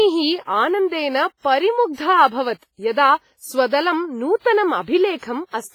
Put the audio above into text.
आनन्देन परिमुग्धा अभवत्, यदा स्वदलं नूतनम् अभिलेखम्